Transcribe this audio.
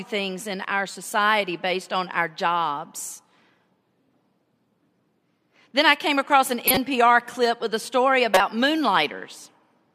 things in our society based on our jobs? Then I came across an NPR clip with a story about moonlighters.